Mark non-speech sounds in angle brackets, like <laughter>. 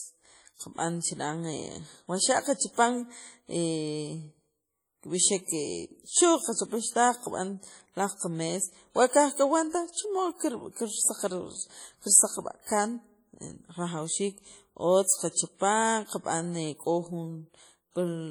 kab'an chiran <hesitation> waxa' qachapan <hesitation> kib'ixek xu' qachapixtaj kab'an laj qa mees wo kaj kawan taj chimod kir kirsaq'ar kirisaqab' kaan <hesitation> rajawxiik otz ka chapan kab'aj k'o jun